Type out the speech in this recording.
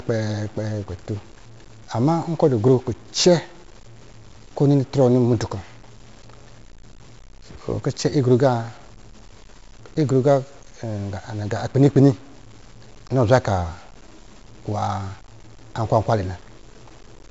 ama nkɔ̄ dɔ gru kucɛ kɔ̄ ni itrɔ a nɔ mudu kɔ̄ nɔ zwa ka nwan ankwalɛ na